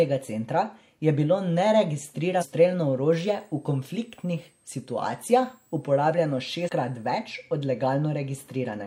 tega centra je bilo neregistrirano strelno orožje v konfliktnih situacijah uporabljano šestkrat več od legalno registriranega.